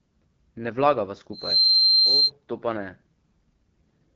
Ne vlagava skupaj, o, to pa ne!